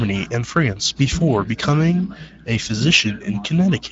Germany and France before becoming a physician in Connecticut.